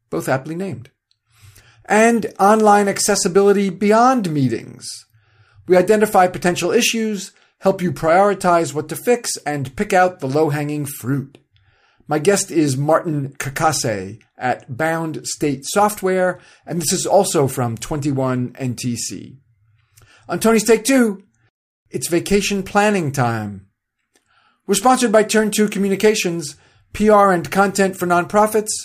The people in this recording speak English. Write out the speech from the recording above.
both aptly named. And online accessibility beyond meetings. We identify potential issues, help you prioritize what to fix, and pick out the low hanging fruit. My guest is Martin Kakase at Bound State Software, and this is also from 21NTC. On Tony's Take Two, it's vacation planning time. We're sponsored by Turn 2 Communications, PR and content for nonprofits.